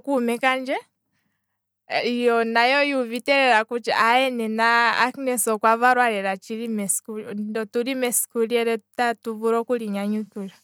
nookuume kandje nayo yuuvite lela kutya aye nena agnes okwa valwa lela tshili mesiku, otuli mesiku le tatu vulu okuli nyanyukilwa.